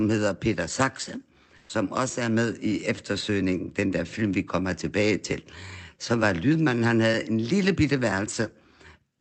hedder Peter Saxe, som også er med i eftersøgningen, den der film, vi kommer tilbage til. Så var lydmanden, han havde en lille bitte værelse,